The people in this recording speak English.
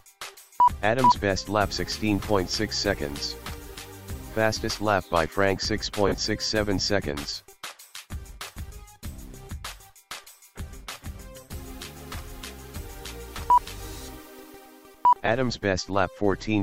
Adam's best lap 16.6 seconds. Fastest lap by Frank 6.67 seconds. Adams best lap